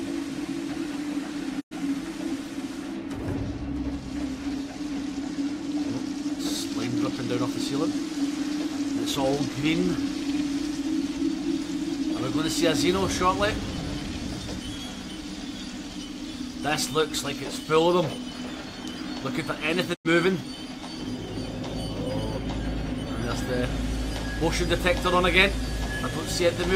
Slime dripping down off the ceiling. It's all green. And we're going to see a Xeno shortly. This looks like it's full of them. Looking for anything moving. Oh, and there's the motion detector on again. I don't see anything